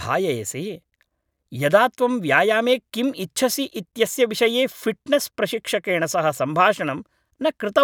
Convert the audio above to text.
भाययसि, यदा त्वं व्यायामे किम् इच्छसि इत्यस्य विषये फिट्नेस् प्रशिक्षकेण सह सम्भाषणं न कृतवान्